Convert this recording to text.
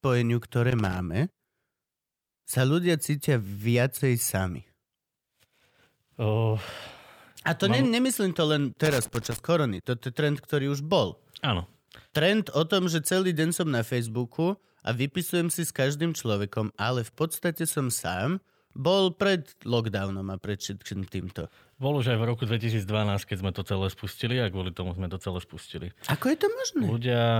spojeniu, ktoré máme, sa ľudia cítia viacej sami? Oh, A to mám... ne, nemyslím to len teraz počas korony. To je trend, ktorý už bol. Áno. Trend o tom, že celý deň som na Facebooku a vypisujem si s každým človekom, ale v podstate som sám, bol pred lockdownom a pred všetkým týmto. Bol už aj v roku 2012, keď sme to celé spustili a kvôli tomu sme to celé spustili. Ako je to možné? Ľudia,